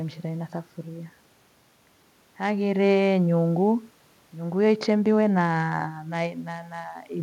chemshira ena sufuria. Haghire nyungu, nyungu yeichembiwe naa- nai- na- na